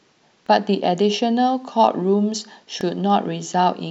but the additional court rooms should not result in